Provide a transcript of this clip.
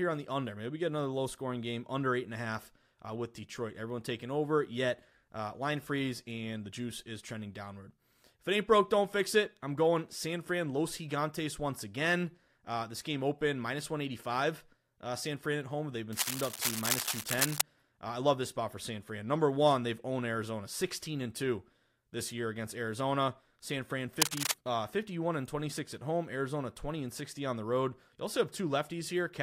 here on the under. Maybe we get another low scoring game under eight and a half uh, with Detroit. Everyone taking over, yet uh, line freeze and the juice is trending downward. If it ain't broke, don't fix it. I'm going San Fran Los Gigantes once again. Uh, this game open minus 185. Uh, San Fran at home. They've been steamed up to minus 210. Uh, I love this spot for San Fran. Number one, they've owned Arizona 16 and 2 this year against Arizona. San Fran 50, uh, 51 and 26 at home. Arizona 20 and 60 on the road. You also have two lefties here